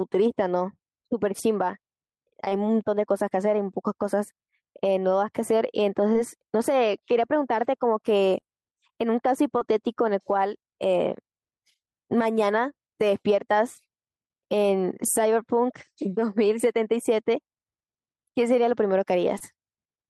futurista, ¿no? Súper chimba. Hay un montón de cosas que hacer, hay pocas cosas eh, nuevas que hacer. Y entonces, no sé, quería preguntarte como que... En un caso hipotético en el cual eh, mañana te despiertas en Cyberpunk 2077, ¿qué sería lo primero que harías?